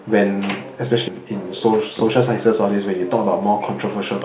when especially in soc~ social sciences all these when you talk about more controversial